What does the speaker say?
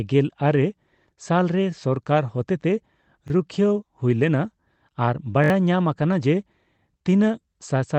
ᱟᱨᱮᱜᱮᱞ ᱟᱨᱮ ᱥᱟᱞᱨᱮ ᱥᱚᱨᱠᱟᱨ ᱦᱚᱛᱮᱛᱮ ᱨᱩᱠᱷᱤᱭᱟᱹᱣ ᱦᱩᱭ ᱞᱮᱱᱟ, ᱟᱨ ᱵᱟᱰᱟᱭ ᱧᱟᱢ ᱟᱠᱟᱱᱟ ᱡᱮ ᱛᱤᱱᱟᱹᱜ ᱥᱟᱥᱟᱭ